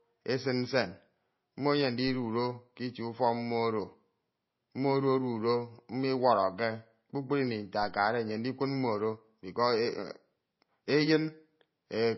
esin nsen. Mmo eyem kudie ufọk mmo oro. mmo ededu do mmo usọrọke, kpukpru ini nte akade eyeun ndikud mmọ do, egin eke